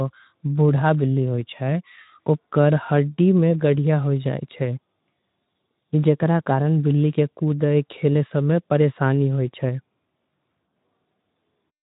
ओकर हड्डी में गठिया हो जाई छे जैकारा। कारण बिल्ली के खेले कूदे समय परेशानी होय छे।